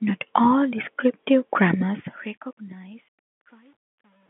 Not all descriptive grammars recognize tritransitive